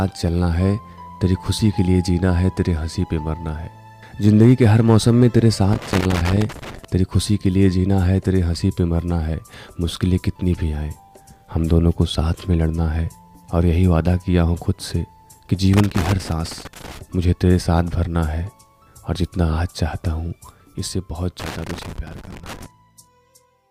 चलना है तेरी खुशी के लिए जीना है तेरे हंसी पे मरना है जिंदगी के हर मौसम में तेरे साथ चलना है तेरी खुशी के लिए जीना है तेरे हंसी पे मरना है मुश्किलें कितनी भी आए हम दोनों को साथ में लड़ना है और यही वादा किया हूँ खुद से कि जीवन की हर सांस मुझे तेरे साथ भरना है और जितना आज चाहता हूँ इससे बहुत ज़्यादा तुझे प्यार करना है